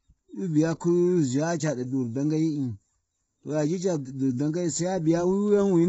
yu biya kuwi yu ʒha caɗi duri dangaiyi’i, ya ʒhi caɗi duri dangai, sai ya biya wuyanwini